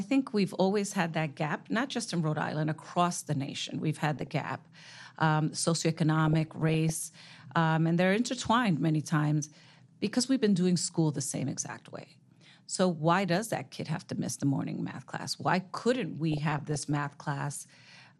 think we've always had that gap, not just in Rhode Island, across the nation. We've had the gap, um, socioeconomic, race, um, and they're intertwined many times because we've been doing school the same exact way. So, why does that kid have to miss the morning math class? Why couldn't we have this math class?